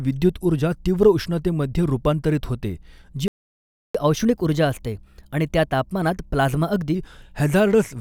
विद्युतऊर्जा तीव्र उष्णतेमध्ये रूपांतरित होते जी औष्णिक उर्जा असते आणि त्या तापमानात प्लाझ्मा अगदी हॅझार्डस